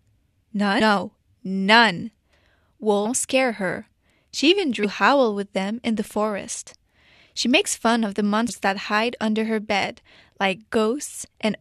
None? No, none. Wolves don't scare her. She even dreams to howl with them in the forest. She makes fun of the monsters that hide under her bed, like ghosts and